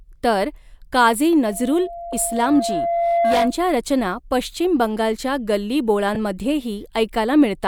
तर काज़ी नज़रूल इस्लाम जी यांच्या रचना पश्चिम बंगालच्या गल्ली बोळांमध्येही ऐकायला मिळतात.